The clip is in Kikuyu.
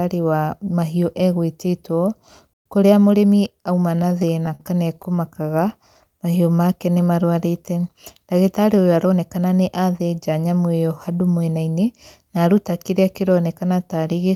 wa mahiũ egũĩtĩtwo, kũrĩa mũrĩmi auma na thina, kana ekũmakaga mahiũ make nĩ marwarĩte. Ndagĩtarĩ ũyũ nĩ oneka nĩ athĩnja nyamũ ĩyo handũ mwena-inĩ, na aruta kĩrĩa kĩronekana tarĩ